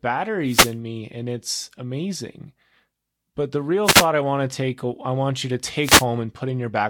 batteries in me, and it's amazing. But the real thought I want to take, I want you to take home and put in your back